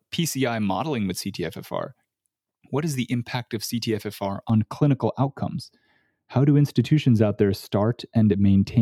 PCI modeling with CTFFR? What is the impact of CTFFR on clinical outcomes? How do institutions out there start and maintain